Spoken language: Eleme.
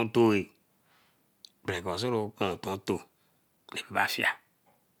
berekor kebe kpontoo eba fie.